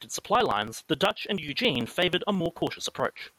supply-lines, the Dutch and Eugene favoured a more cautious approach.